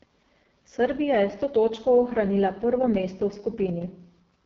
Srbija je s to točko ohranila prvo mesto v skupini.